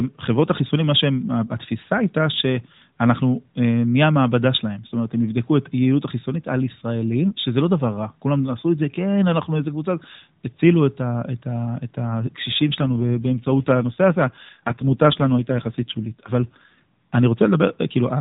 שחברות החיסונים, מה שהם, התפיסה הייתה שאנחנו אה, נהיה המעבדה שלהם. זאת אומרת, הם יבדקו את היעילות החיסונית על ישראלים, שזה לא דבר רע. כולם עשו את זה, כן, אנחנו איזה קבוצה, הצילו את, ה, את, ה, את הקשישים שלנו באמצעות הנושא הזה, התמותה שלנו הייתה יחסית שולית. אבל אני רוצה לדבר, כאילו,